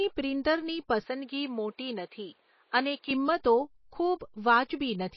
પ્રિન્ટરની પસંદગી મોટી નથી અને કિંમતો ખૂબ વાજબી નથી.